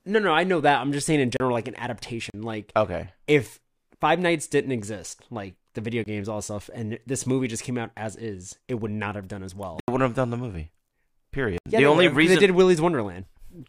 No, no, I know that. I'm just saying in general, like an adaptation. Like, okay, if Five Nights didn't exist, like the video games, all stuff, and this movie just came out as is, it would not have done as well. wouldn't have done the movie. Period. Yeah, the only reason they did Willy's Wonderland.